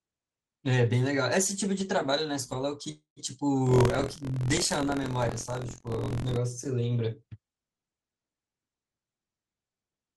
É, bem legal. Esse tipo de trabalho na escola é o que, tipo, é o que deixa na memória, sabe? Tipo, é um negócio que você lembra.